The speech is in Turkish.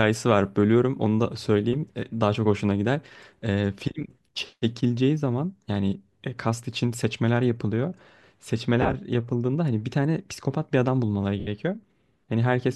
hikayesi var. Bölüyorum onu da söyleyeyim. E, Daha çok hoşuna gider. E, film çekileceği zaman yani e, kast için seçmeler yapılıyor. Seçmeler yapıldığında hani bir tane psikopat bir adam bulmaları gerekiyor. Hani herkes